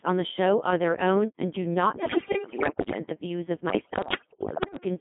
on the show are their own and do not necessarily represent the views of myself or Broken